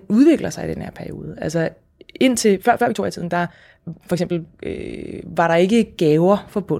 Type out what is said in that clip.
udvikler sig i den her periode. Altså indtil før, før Victoria-tiden, der for eksempel øh, var der ikke gaver forbundet